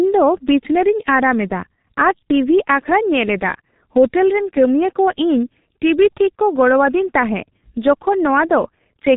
ᱤᱧᱫᱚ ᱵᱤᱪᱷᱱᱟᱹ ᱨᱤᱧ ᱟᱨᱟᱢ ᱮᱫᱟ ᱟᱨ ᱴᱤᱵᱷᱤ ᱟᱠᱷᱲᱟᱧ ᱧᱮᱞ ᱮᱫᱟ ᱾ᱦᱳᱴᱮᱞ ᱨᱮᱱ ᱠᱟᱹᱢᱤᱭᱟᱹ ᱠᱚ ᱤᱧ ᱴᱤᱵᱷᱤ ᱴᱷᱤᱠ ᱠᱚ ᱜᱚᱲᱚᱣᱟᱫᱤᱧ ᱛᱟᱦᱮᱸ ᱡᱚᱠᱷᱚᱱ ᱱᱚᱶᱟ ᱫᱚ ᱪᱮᱠ